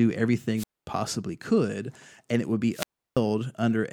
do everything possibly could, and it would be upheld under a